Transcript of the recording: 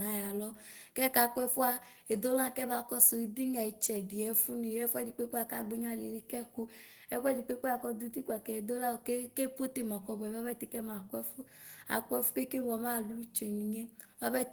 naɣalɔ. Kɛkakuɛ fua edola kɛva kɔ suidini aitsɛdiɛ ɛfuni efuɛdi kpekpeakagbenya likikɛku ɔkuɛdikpekpe akɔdutikpɔ kɔ edklaɣa ke kepotema kɔbuɛti bapɛ kɛma kuɛfu. Akuɛfu keke ba malutsue ninye bapɛti